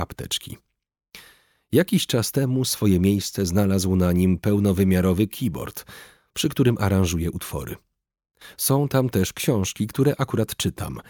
apteczki. Jakiś czas temu swoje miejsce znalazł na nim pełnowymiarowy keyboard, przy którym aranżuję utwory. Są tam też książki, które akurat czytam.